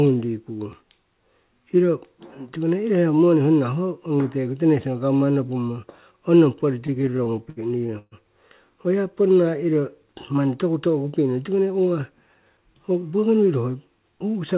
angung rikung hiro tiko ne iro moni honna ho ongite koto national gapuman nopummo ong noung politic roro ngupihh nuiyong ho hia poona iro mani toku tookupihh niuyong tiko ne owo gnawah ho bougainville ho uukisa